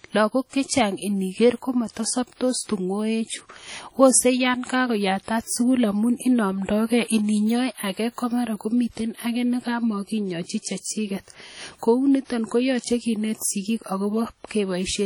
Lagok che chang' iniker ko ma saptos tung'wechu pose ya yatat sukul amu inamdaigei amu ini nya age ko miten age ne makinyachi che chiket kou nitan koyache kineet sikiik akopa poishet